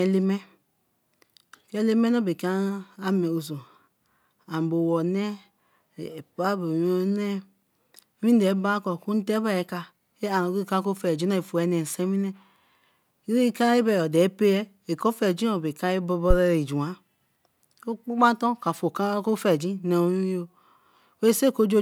Eleme Eleme no be kan ame ouso, am bo owa onne owii onne wein dey bakor okunte bi ka aru ekan okofiegin ra fue nee nsewi ne. Ekan ebe dore pae eka fiegin oo bo kai bobodie jua kukumanten ka fue eka ffiehin nee owiwinyo ra sin kojojo